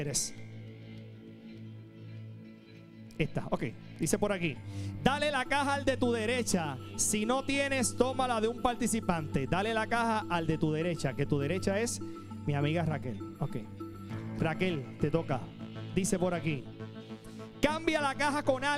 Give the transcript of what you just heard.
quieres? Esta, ok. Dice por aquí, dale la caja al de tu derecha. Si no tienes, tómala de un participante. Dale la caja al de tu derecha, que tu derecha es mi amiga Raquel. Ok. Raquel, te toca. Dice por aquí, cambia la caja con